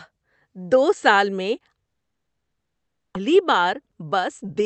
دو سال میں پہلی بار بس